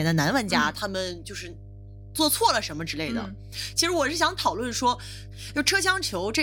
的男玩家，他们就是做错了什么之类的。其实我是想讨论说，就车厢球这